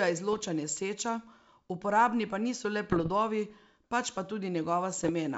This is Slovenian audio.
izločanje seča, uporabni pa niso le plodovi, pač pa tudi njegova semena.